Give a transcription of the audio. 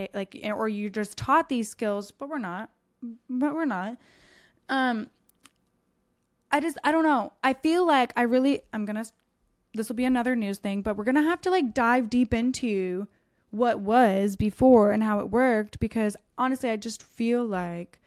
like or you just taught these skills, but we're not. But we're not. Um I just I don't know. I feel like I really I'm gonna this will be another news thing, but we're gonna have to like dive deep into what was before and how it worked because honestly I just feel like